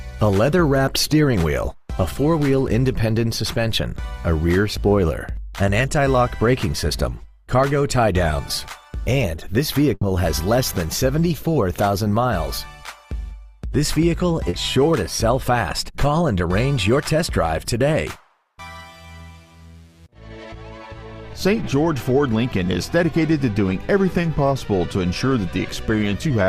a leather-wrapped steering wheel, a four-wheel independent suspension, a rear spoiler, an anti-lock braking system, cargo tie-downs, and this vehicle has less than 74,000 miles. This vehicle is sure to sell fast. Call and arrange your test drive today. St. George Ford Lincoln is dedicated to doing everything possible to ensure that the experience you